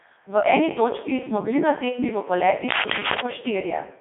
V eni točki smo bili na tekmi v poletih tudi že po štirje.